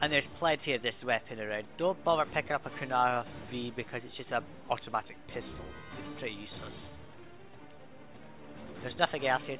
and there's plenty of this weapon around. Don't bother picking up a Kunara V because it's just an automatic pistol, so it's pretty useless. There's nothing else here.